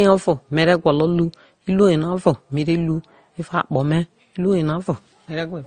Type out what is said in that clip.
na ovo mere gwolo lu evao akpo me iluo yena ovo ore gwa